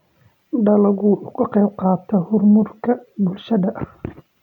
Dalaggu wuxuu ka qayb qaataa horumarka bulshada.